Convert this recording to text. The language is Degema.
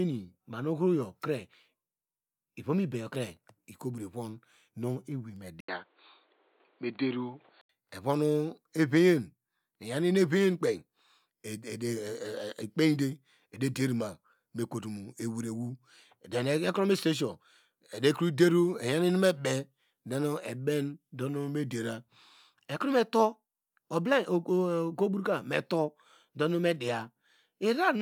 ohoyo kre ikubro ivon, eveyen mekpe ya meda der inu mekutumu eworewo, eyekromu esine siyo eyu inu eben donu me dera ekrome tur, okubroka me tur, do